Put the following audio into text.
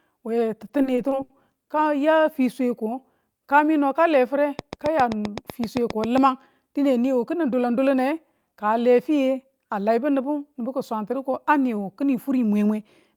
we ti̱tti̱nitu ka ya fiswe ko kami no ka le fire ka ya fisweko limang dine niwu kini dulum dulum ka le fiye a laibu nibu, nibu ki swaanti ko niwu kini furi mwe mwe